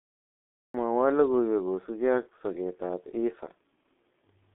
mwowo logoiwek kosuke ak soketab Hisa